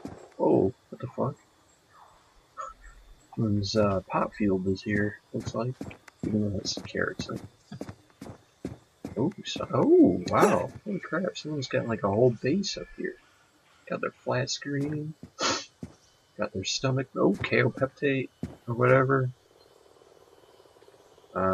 Oh, what the fuck? Someone's uh, pop field is here, looks like. Even though that's carrots. Oh, so, oh, wow. Holy crap, someone's got like a whole base up here. Got their flat screen. Got their stomach. Oh, Kaopectate or whatever. Uh,